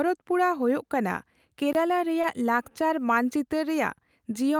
ᱵᱷᱚᱨᱚᱛᱯᱩᱲᱟ ᱦᱩᱭᱩᱜ ᱠᱟᱱᱟ ᱠᱮᱨᱟᱞᱟ ᱨᱮᱭᱟᱜ ᱞᱟᱜᱪᱟᱨ ᱢᱟᱱᱪᱤᱛᱟᱹᱨ ᱨᱮᱭᱟᱜ